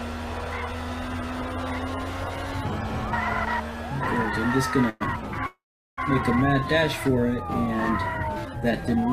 I'm just gonna make a mad dash for it, and that didn't